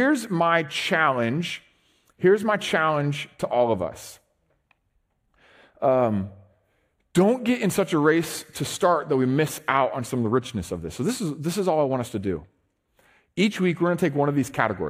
here's my challenge Here's my challenge to all of us um, don't get in such a race to start that we miss out on some of the richness of this. So, this is, this is all I want us to do. Each week, we're going to take one of these categories.